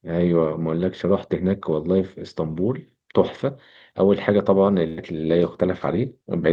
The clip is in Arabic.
ايوه ما اقولكش رحت هناك والله في اسطنبول تحفه اول حاجه طبعا الاكل لا يختلف عليه بعيدا